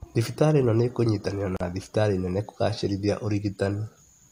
Thibitarĩ ĩno nĩĩkunyitanĩra na thibitarĩ nene kũgacĩrithia ũrigitani